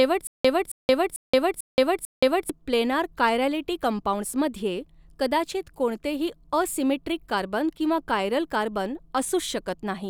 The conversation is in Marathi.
प्लेनार कायरॅलिटी कंपाउंड्स मध्ये कदाचित कोणतेही असिमेट्रीक कार्बन किंवा कायरल कार्बन असूच शकत नाही.